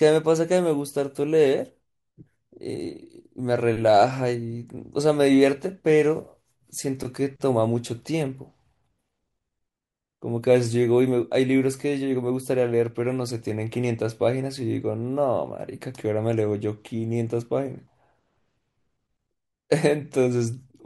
que me pasa que a mí me gusta harto leer eh, y me relaja y, o sea, me divierte, pero siento que toma mucho tiempo. Como que a veces llego y me- hay libros que yo digo me gustaría leer, pero no se tienen 500 páginas y yo digo, no, marica, ¿qué hora me leo yo 500 páginas? Entonces,